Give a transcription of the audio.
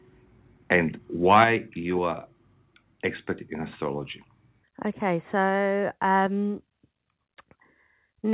and why you are expert in astrology? Okay, so um,